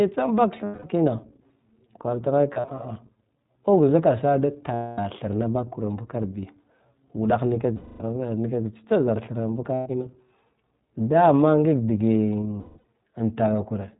tsetsa vale kina kwara tarheka uk zika sa da taka kama bakura vakarbi uɗagh nikak tsitsa zar hrarin daman ngle dge takakume